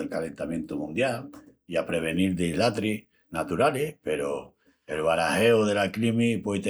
del calentamientu mundial i aprevenil dislatris naturalis. Peru el barajeu dela climi puei